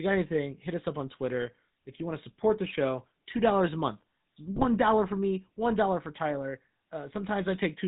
you got anything, hit us up on Twitter. If you want to support the show, two dollars a month. It's one dollar for me, one dollar for Tyler. Uh, sometimes I take two